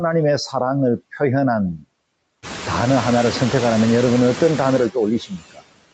하나님의 사랑을 표현한 단어 하나를 선택하라면 여러분은 어떤 단어를 떠올리십니까?